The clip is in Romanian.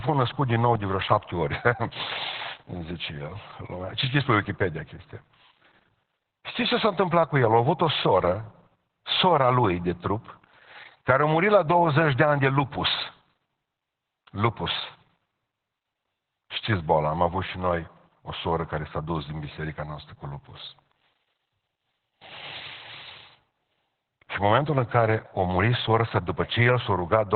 fost născut din nou de vreo șapte ori. Zice el, lumea. Citiți pe Wikipedia chestia. Știți ce s-a întâmplat cu el? A avut o soră, sora lui de trup, care a murit la 20 de ani de lupus. Lupus. Știți boala, am avut și noi o soră care s-a dus din biserica noastră cu lupus. Și în momentul în care o muri sora să după ce el s-a rugat